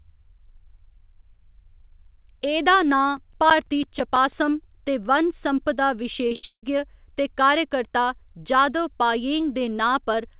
एह्‌‌‌दा नांऽ भारती चपासम ते वन संपदा विशेशज्ञ ते कार्यकर्ता जादव पायेंग दे नांऽ पर